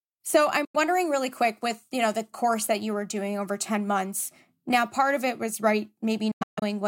So I'm wondering really quick with, you know, the course that you were doing over 10 months. Now, part of it was right, maybe not knowing what